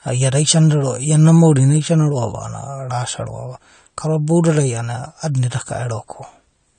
va. Iada aisanida roa’va. iana ena mauri na aisania roa. va a’anana arasoana kauda bod dadai ero ko